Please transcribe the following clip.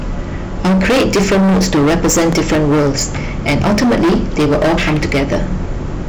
I'll create different moods to represent different worlds and ultimately they will all come together